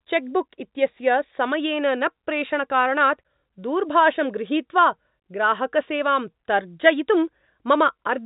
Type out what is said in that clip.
check book इत्यस्य समयेन न प्रेषणकारणात् दूरभाषं गृहीत्वा ग्राहकसेवां तर्जयितुं मम